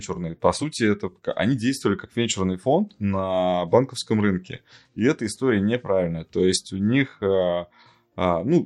венчурный. По сути, это они действовали как венчурный фонд на банковском рынке. И эта история неправильная. То есть у них, а, а, ну,